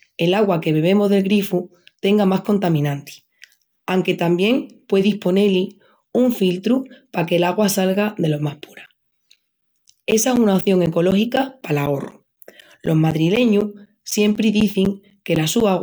l´agua que bebemus del grifu tenga más contaminantis, anque tamién puedis poné-li un filtru paque´l agua salga delo más pura. Essa es una oción ecológica pal ahorru. Los madrileñus siempri dizin que la su